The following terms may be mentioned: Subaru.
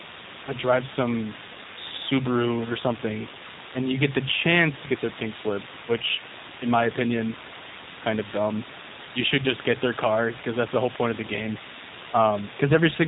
drives some Subaru or something, and you get the chance to get their pink slip, which in my opinion is kind of dumb. You should just get their car because that's the whole point of the game. Um, because every single